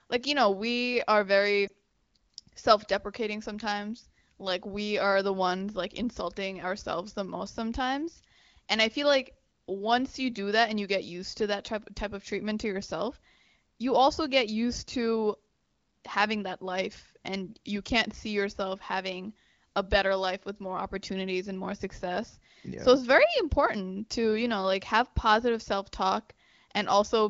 like you know, we are very self-deprecating sometimes. Like we are the ones like insulting ourselves the most sometimes. And I feel like once you do that and you get used to that type type of treatment to yourself, you also get used to having that life and you can't see yourself having a better life with more opportunities and more success. Yeah. So it's very important to, you know, like have positive self-talk and also